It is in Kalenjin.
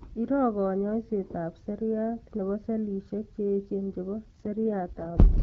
Iroo kanyaiset ab seriat nebo sellishek cheyech chebo seriat ab